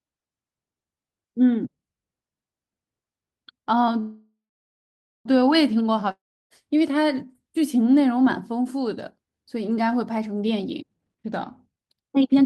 嗯嗯，对，我也听过，好因为它剧情内容蛮丰富的，所以应该会拍成电影。是的，那一篇